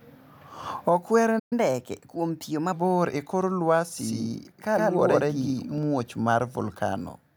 Okwer ndeke kwom piyo mabor e kor lwasi ka luore gi muoch mar Volkano